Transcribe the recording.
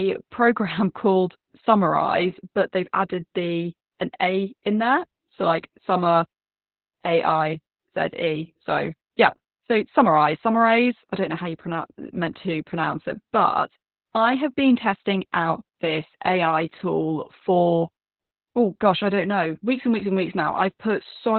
a program called SummarAIze, but they've added the an A in there. So like summer A I Z E. So yeah. So summarize, summarize. I don't know how you pronounce meant to pronounce it, but I have been testing out this AI tool for, oh gosh, I don't know, weeks and weeks and weeks now. I've put so